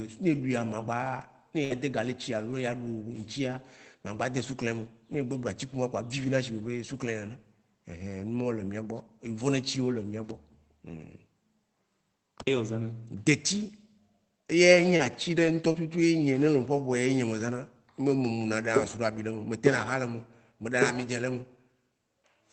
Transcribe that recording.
ne eɖui amakpa, ne e ya de gali tsi alo e ya ɖu ŋtsi ya, ma gba do sukle emeo, evina shigbe sukle nene. Numɔo le mía gbɔ, yevo nɛ tsi wo le mía gbɔ De tsi, eya ye nyi atsi ɖe ŋtɔ tutu ye nye ne noƒɔƒo ya ye nye me zãna. me me na soɖabi le me, me de hã le me, me ɖana amidzɛ le me,